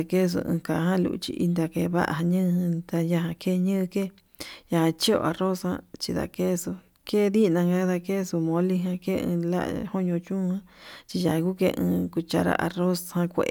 kukedakexu kuu caja luchí ndeva'a kuu keñan taluke ña cho arroz jan chindakexu kedinaga ndakexu moli kidake la'a kuño chún jan keya kuke cuchanrá arroz jan